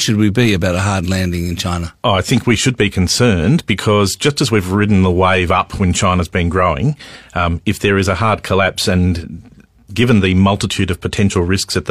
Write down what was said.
should we be about a hard landing in China? Oh, I think we should be concerned because just as we've ridden the wave up when China's been growing, um, if there is a hard collapse and given the multitude of potential risks at the